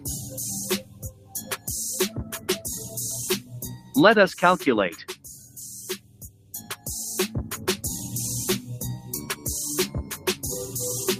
Let us calculate.